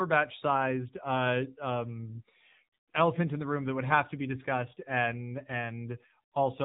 Cumberbatch-sized uh, um, elephant in the room that would have to be discussed, and and also